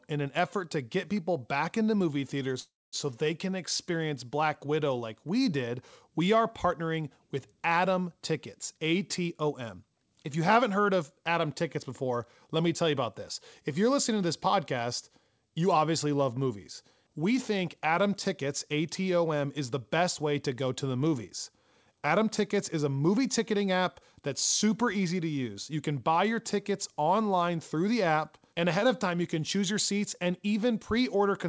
in an effort to get people back into movie theaters so they can experience Black Widow like we did, we are partnering with Atom Tickets, A T O M. If you haven't heard of Atom Tickets before, let me tell you about this. If you're listening to this podcast, you obviously love movies. We think Atom Tickets, ATOM, is the best way to go to the movies. Atom Tickets is a movie ticketing app that's super easy to use. You can buy your tickets online through the app, and ahead of time, you can choose your seats and even pre order